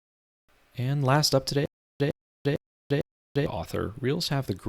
And last up today, HypeAuditor, Reels have the